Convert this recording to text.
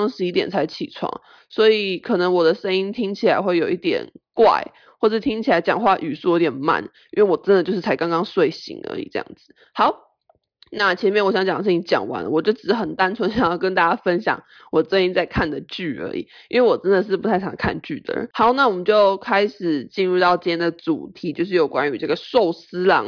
刚十一点才起床，所以可能我的声音听起来会有一点怪，或者听起来讲话语速有点慢，因为我真的就是才刚刚睡醒而已，这样子。好。那前面我想讲的事情讲完了，我就只是很单纯想要跟大家分享我最近在看的剧而已，因为我真的是不太常看剧的人。好，那我们就开始进入到今天的主题，就是有关于这个寿司郎